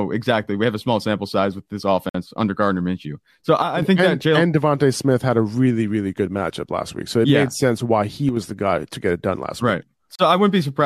exactly. We have a small sample size with this offense under Gardner Minshew. So I, I think and, that Jalen and DeVonta Smith had a really really good matchup last week, so it yeah. made sense why he was the guy to get it done last right. week. Right. So I wouldn't be surprised